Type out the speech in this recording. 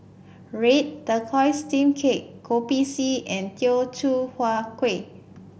red tortoise steam cake Kopi C and Teochew Huat Kueh